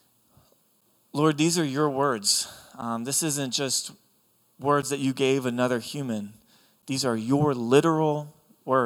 Lord, these are your words. Um, this isn't just words that you gave another human, these are your literal